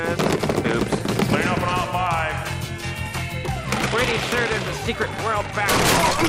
Oops. Clean up on all five. Pretty sure there's a secret world back...